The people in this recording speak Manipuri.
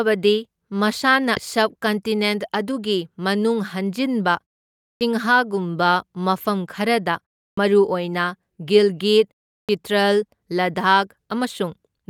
ꯐꯕꯗꯤ, ꯃꯁꯥꯟꯅ ꯁꯕꯀꯟꯇꯤꯅꯦꯟꯠ ꯑꯗꯨꯒꯤ ꯃꯅꯨꯡ ꯍꯟꯖꯤꯟꯕ ꯆꯤꯡꯍꯒꯨꯝꯕ ꯃꯐꯝ ꯈꯔꯗ ꯃꯔꯨꯑꯣꯏꯅ ꯒꯤꯜꯒꯤꯠ, ꯆꯤꯇ꯭ꯔꯜ, ꯂꯗꯥꯈ ꯑꯃꯁꯨꯡ